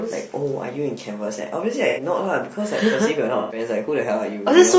like oh are you in canvas and obviously I ignored lah because like firstly we are not friends who the hell are you you know